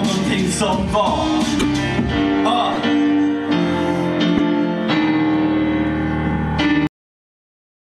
någonting som var ah.